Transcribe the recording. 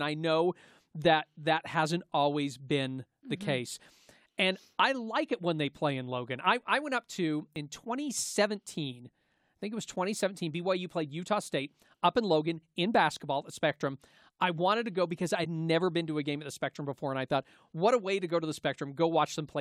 I know that that hasn't always been the mm-hmm. case. And I like it when they play in Logan. I, I went up to in 2017, I think it was 2017, BYU played Utah State up in Logan in basketball at Spectrum. I wanted to go because I'd never been to a game at the Spectrum before, and I thought, what a way to go to the Spectrum, go watch them play